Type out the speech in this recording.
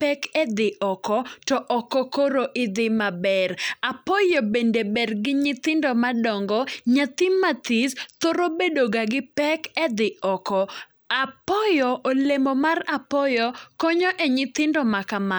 pek e dhi oko, to oko koro idhi maber. Apoyo bende ber gi nyithindo madongo, nyathi mathis thoro bedo ga gi pek e dhi oko. Apoyo, olemo mar apoyo konyo e nyithindo ma kamago.